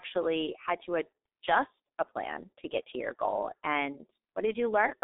actually had to adjust a plan to get to your goal and what did you learn